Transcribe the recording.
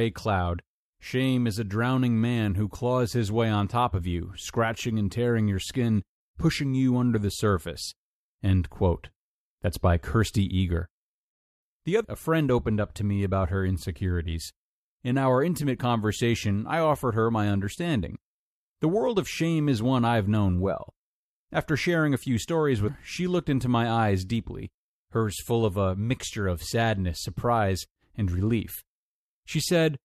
cloud. Shame is a drowning man who claws his way on top of you, scratching and tearing your skin, pushing you under the surface. That's by Kirsty Eagar. The other a friend opened up to me about her insecurities. In our intimate conversation, I offered her my understanding. The world of shame is one I've known well. After sharing a few stories with her, she looked into my eyes deeply hers full of a mixture of sadness, surprise, and relief. She said,